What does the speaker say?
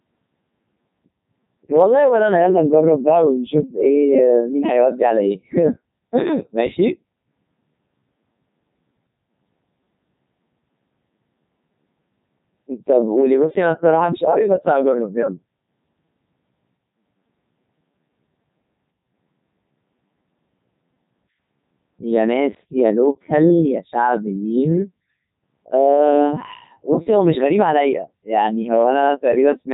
والله ولا انا يلا نجرب بقى ونشوف ايه آه، مين هيودي على ايه ماشي طب قولي بصي انا الصراحه مش قوي بس هجرب يلا يا ناس يا لوكال يا شعبيين أه بصي هو مش غريب عليا يعني هو انا تقريبا